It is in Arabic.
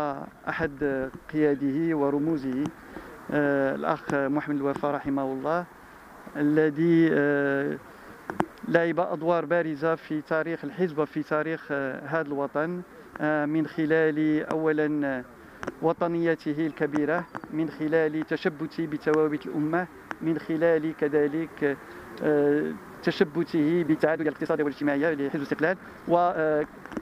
أحد قياده ورموزه آه، الأخ محمد الوفا رحمه الله الذي آه، لعب أدوار بارزة في تاريخ الحزب وفي تاريخ آه، هذا الوطن من خلال أولا وطنيته الكبيرة من خلال تشبثه بتوابت الأمة من خلال كذلك تشبثه بالتعادل الاقتصادي والاجتماعي لحزب الاستقلال و